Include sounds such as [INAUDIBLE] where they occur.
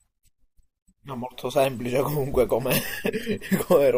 no, molto semplice comunque come, [LAUGHS] come